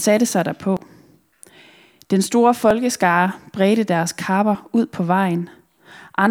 satte sig derpå. Den store folkeskare bredte deres kapper ud på vejen.